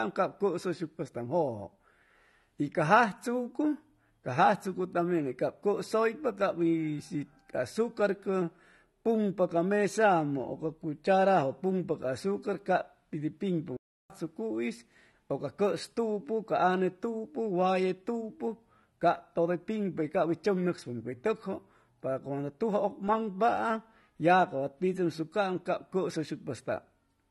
cap cʉsʉysucpaam stam jʉjʉ y ca jajchucu ca jajchucu tambien net cap cʉsʉypa cap y shi ca azucar cʉ uŋpa ca mesamʉ ʉ ca cucharajʉ uŋpa ca azucar cap pit piŋpam jajchucu'is ʉ ca cʉstupu ca anetupu wayetupu cap todo hʉy piŋpa y cap hʉy chʉmnʉcspaam cay tʉkjʉ para cuando tuj ʉŋmaŋpa ya cap wa pichʉmsucaam y cap cʉsʉysucpastam